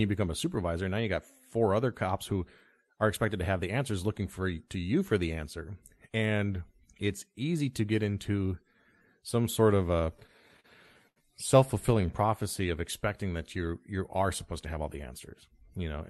you become a supervisor. now you got four other cops who are expected to have the answers looking for to you for the answer. And it's easy to get into some sort of a, self fulfilling prophecy of expecting that you you are supposed to have all the answers. You know,